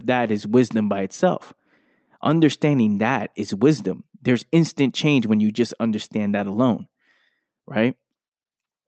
that is wisdom by itself. Understanding that is wisdom. There's instant change when you just understand that alone, right?